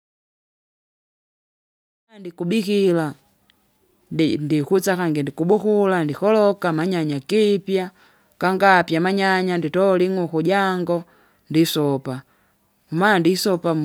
ndifu kubikira, kumandi kubikira, ndi- ndikusa kangi ndikubukula ndikoloka amanyanya kipya, kangapya amanyanya nditole ing'uku jango, ndisopa. Maa ndisopa